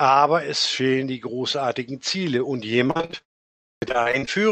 Aber es fehlen die großartigen Ziele und jemand, dahin führen